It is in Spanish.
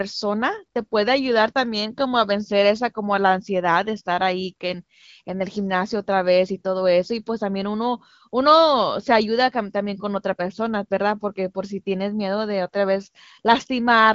persona te puede ayudar también como a vencer esa, como la ansiedad de estar ahí que en, en el gimnasio otra vez y todo eso, y pues también uno, uno se ayuda cam- también con otra persona, ¿verdad? Porque por si tienes miedo de otra vez lastimarte